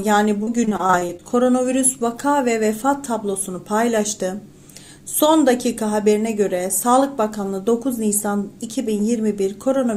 yani bugüne ait koronavirüs vaka ve vefat tablosunu paylaştı. Son dakika haberine göre Sağlık Bakanlığı 9 Nisan 2021 koronavirüs